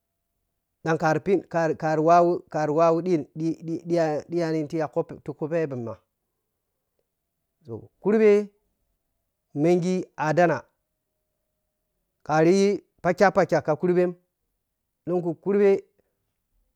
ɗan kari phikari kari wawu ɗi ɗi ɗiyani ɗiyani taku tiku pɛɓɛ toh kurbe mengi an addana kariyi pakyapakha ka kurbe lunku kurbe